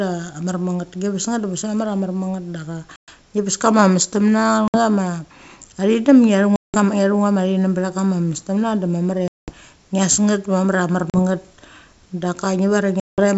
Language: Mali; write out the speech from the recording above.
da marmang nget. Ngi ves nget da bes mamar ia mar meng nget daka ngi ves kam mestamna ngen chama achinenem ngia chung nget pekama mestemna de mamar ia, ngias nget de mamar ia mar nget. Daka ngi var ia krang